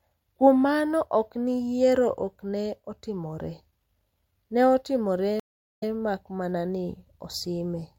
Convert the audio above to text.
kuom mano ok ni yiero ok ne otimore, neotimore mak mana ni osime